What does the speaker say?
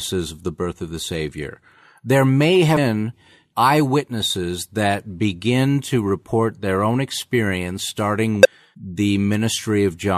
witnesses of the birth of the Savior. There may have been eyewitnesses that begin to report their own experience, starting the ministry of John